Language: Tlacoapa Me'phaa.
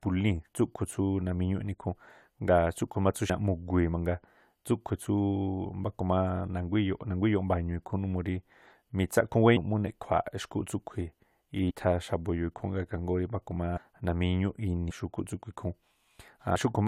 pulíi̱n, tsúkhu̱ tsú namíñúꞌ eꞌni ikhúún. Ngaa̱ tsúꞌkhu̱ má tsú xinaꞌ mugui̱i̱ mangaa̱ tsúꞌkhui̱ tsúú na̱nguá iyo̱ꞌ mba̱ñuu̱n ikhúún numuu rí mitsákúún wéñuuꞌ mú neꞌkhua̱a̱ꞌ xkúꞌ tsúꞌꞌkhu̱ itha xa̱bu̱ e̱yo̱o̱ ikhúún rá, ikhaa jngóó rí mbáku má namíñúꞌ ini̱, xu̱kú tsúꞌkhu̱ ikhúún. Xúꞌkhu̱